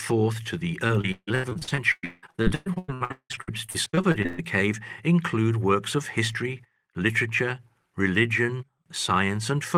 4th to the early 11th century, the Dunhuang manuscripts discovered in the cave include works of history, literature, religion, science, and